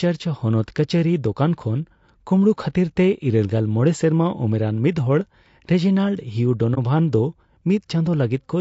ᱦᱚᱱᱚᱛ ᱠᱟᱹᱪᱷᱟᱹᱨᱤ, ᱫᱚᱠᱟᱱ ᱠᱷᱚᱱ ᱠᱩᱸᱢᱵᱲᱩ ᱠᱷᱟᱹᱛᱤᱨᱛᱮ ᱤᱨᱟᱹᱞᱜᱮᱞ ᱢᱚᱲᱮ ᱥᱮᱨᱢᱟ ᱩᱢᱮᱨᱟᱱ ᱢᱤᱫᱦᱚᱲ, ᱨᱮᱡᱤᱱᱟᱞᱰ ᱦᱤᱭᱩ ᱰᱳᱱᱳᱵᱷᱟᱱ ᱫᱚ ᱢᱤᱫ ᱪᱟᱸᱫᱳ ᱞᱟᱹᱜᱤᱫ ᱠᱚ